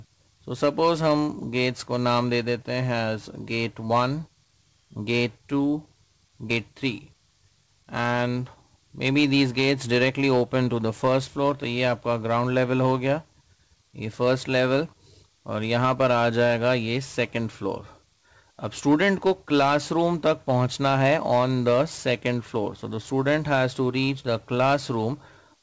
सो so, suppose हम gates को नाम दे देते हैं as gate one gate two gate three and may be these gates directly open to the first floor तो ये आपका ग्राउंड लेवल हो गया ये फर्स्ट लेवल और यहां पर आ जाएगा ये सेकंड फ्लोर अब स्टूडेंट को क्लासरूम तक पहुंचना है on the second floor so the student has to reach the classroom